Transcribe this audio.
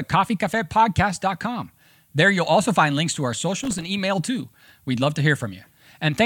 at coffeecafepodcast.com. There you'll also find links to our socials and email too. We'd love to hear from you. And